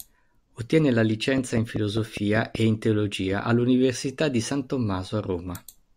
Ottiene la licenza in filosofia ed in teologia all'Università di San Tommaso a Roma.